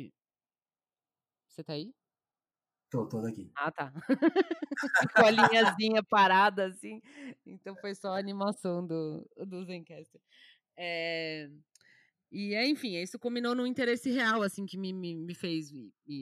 Você tá aí? Tô, todo aqui Ah, tá. Com a linhazinha parada, assim. Então foi só a animação do, do Zencaster. É... E, é, enfim, isso combinou num interesse real, assim, que me, me, me fez me, me